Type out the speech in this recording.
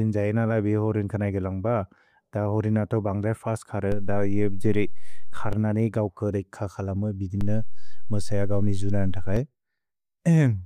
जै न ल बि होरिन् क नगिअ लन्ग्ब, द होरिन् अतो बन्ग्ल फस्त् खर्। द ये जेरे खर् ननि गौ करेक् कखल मु बिदिन मसय गौ नि जुनन् धगै,